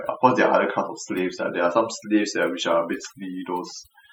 of course there are other class of slaves there are some slaves that are which are basically those